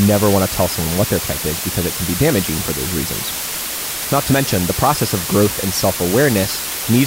never want to tell someone what their type is because it can be damaging for those reasons. Not to mention, the process of growth and self awareness needs